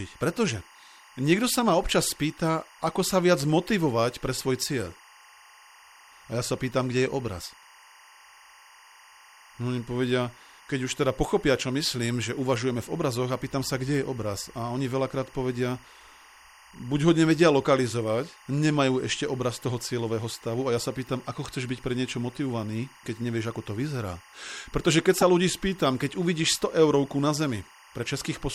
Pretože niekto sa ma občas spýta, ako sa viac motivovať pre svoj cieľ. A ja sa pýtam, kde je obraz. No oni povedia, keď už teda pochopia, čo myslím, že uvažujeme v obrazoch a pýtam sa, kde je obraz. A oni veľakrát povedia, buď ho nevedia lokalizovať, nemajú ešte obraz toho cieľového stavu a ja sa pýtam, ako chceš byť pre niečo motivovaný, keď nevieš, ako to vyzerá. Pretože keď sa ľudí spýtam, keď uvidíš 100 eurovku na zemi, pre českých